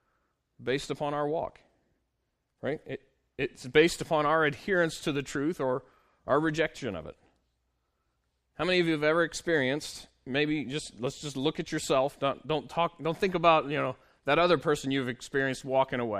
based upon our walk, right? It, it's based upon our adherence to the truth or our rejection of it. How many of you have ever experienced? Maybe just let's just look at yourself. Don't don't talk. Don't think about you know that other person you've experienced walking away.